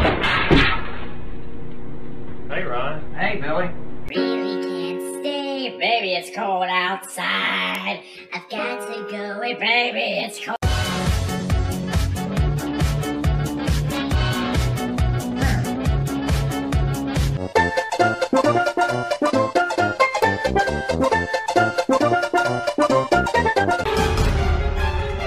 Hey, Ron. Hey, Billy. Really can't stay, baby, it's cold outside. I've got to go away, baby, it's cold.